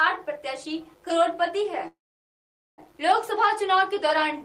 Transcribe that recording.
आठ प्रत्याशी करोड़पति हैं। लोकसभा चुनाव के दौरान